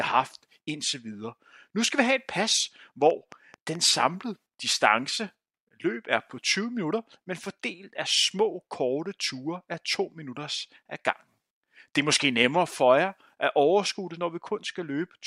har haft indtil videre. Nu skal vi have et pas, hvor den samlede distance løb er på 20 minutter, men fordelt af små korte ture af 2 minutters ad gangen. Det er måske nemmere for jer at overskue det, når vi kun skal løbe